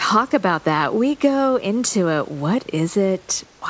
talk about that. We go into it. What is it? Why